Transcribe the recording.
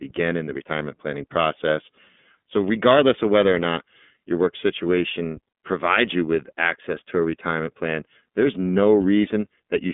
begin in the retirement planning process. So, regardless of whether or not your work situation provide you with access to a retirement plan, there's no reason that you